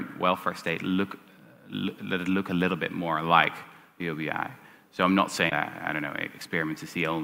welfare state look, let it look a little bit more like the UBI. So I'm not saying that, I don't know, experiments is the only